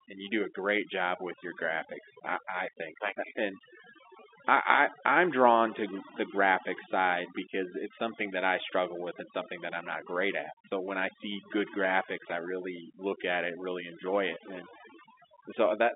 and you do a great job with your graphics i, I think Thank you. and I, I i'm drawn to the graphic side because it's something that i struggle with and something that i'm not great at so when i see good graphics i really look at it and really enjoy it and so that